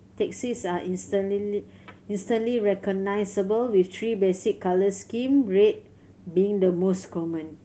taxis are instantly recognisable with three basic colour scheme red being the most common